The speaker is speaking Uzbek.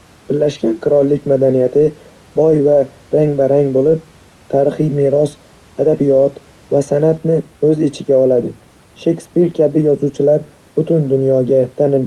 Birlashgan Qirollik madaniyati boy va rang-barang bo'lib, tarixiy meros, adabiyot va san'atni o'z ichiga oladi. Shakspir kabi yozuvchilar butun dunyoga